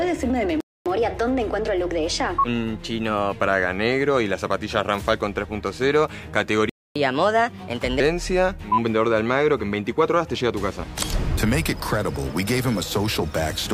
decirme de memoria dónde encuentro el look de ella? Un chino Praga negro y las zapatillas Ranfal con 3.0, categoría moda, en tendencia, un vendedor de Almagro que en 24 horas te llega a tu casa. Para make it credible, we gave him a social y